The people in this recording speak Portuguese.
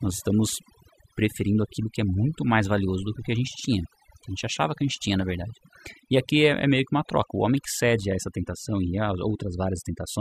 Nós estamos preferindo aquilo que é muito mais valioso do que o que a gente tinha. Que a gente achava que a gente tinha, na verdade. E aqui é, é meio que uma troca. O homem que cede a essa tentação e a outras várias tentações,